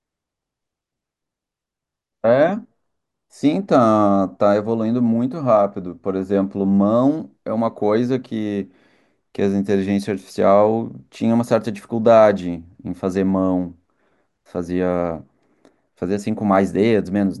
É, Sim, tá, tá evoluindo muito rápido. Por exemplo, mão é uma coisa que, que as inteligências artificial tinha uma certa dificuldade em fazer mão. Fazia fazer assim com mais dedos, menos